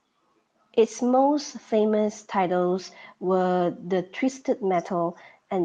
Its most famous titles were the "Twisted Metal" and